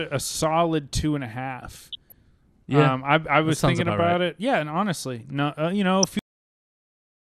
it a solid two and a half. Yeah, um, I, I was thinking about, about right. it. Yeah, and honestly, no, uh, you know, a few warty.